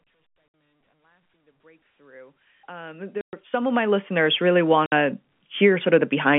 segment, and lastly, the breakthrough. Um, there, some of my listeners really want to hear sort of the behind